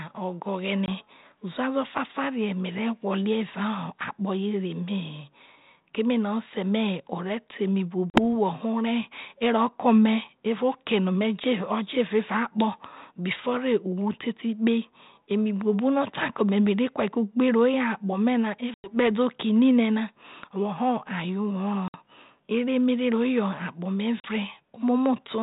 ogo oghere uzazo fafarie me re gwolo evao akpo yere me ne keme ose me o̱ re te eme buobu ro ke ome evao okeno o̱ro̱ to̱ evao akpo before re uwhu tetikpe woho epano ose me o̱ ta ke ome ino momo